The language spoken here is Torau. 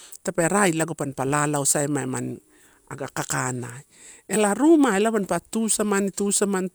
Tape rai lago pampa lau lau saima emani aga kakanai, ela rumai ela mampa tusamani, tusamani,